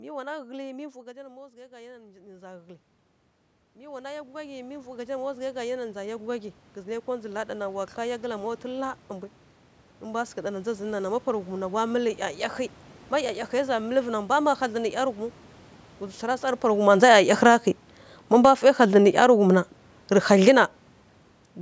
mǝ wa gyǝlǝ mǝ nǝ gha za na mǝ zaughǝ gha yaa nǝ za gyǝlǝ mǝ wanǝ yaa gughyi ma zaugha ra yaa nǝ za yaa gughyi ghǝzǝ nǝ ri kongǝl ɗa na wa kǝlya yaa ga la tulǝri tǝ sǝghǝ ɗa na nja zǝ nǝ na ma pa rǝ ghum na iyayaghǝ mbwa ma hadlǝn nǝ ˈyaraghum ri hadlyi na